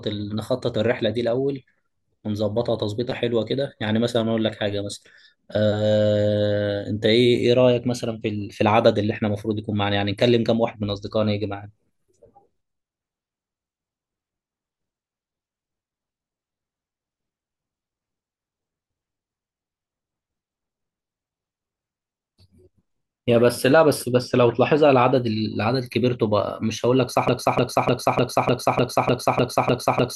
ال... نخطط الرحله دي الاول ونظبطها تظبيطه حلوه كده يعني مثلا اقول لك حاجه مثلا آه... انت ايه ايه رايك مثلا في ال... في العدد اللي احنا المفروض يكون معانا يعني نكلم كام واحد من اصدقائنا يجي معانا يا بس لا بس بس لو تلاحظها العدد ال- العدد الكبير تبقى مش هقول لك صعب